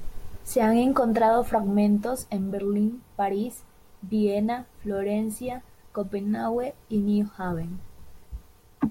Se han encontrado fragmentos en Berlín, París, Viena, Florencia, Copenhague y New Haven.